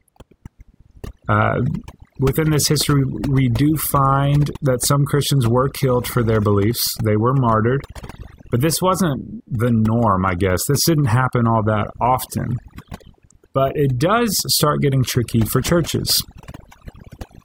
Uh, within this history, we do find that some Christians were killed for their beliefs, they were martyred, but this wasn't the norm, I guess. This didn't happen all that often. But it does start getting tricky for churches.